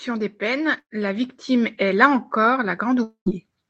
des peines, la victime est, là encore, la grande oubliée.